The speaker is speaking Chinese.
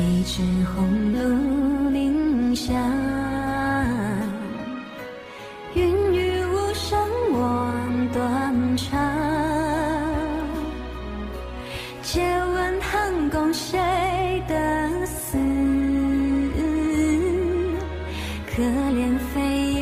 一枝红露凝香。断肠。借问汉宫谁得似？可怜飞